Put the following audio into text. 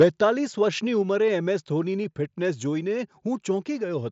બેત્તાલીસ વર્ષની ઉંમરે એમ.એસ. ધોનીની ફિટનેસ જોઈને હું ચોંકી ગયો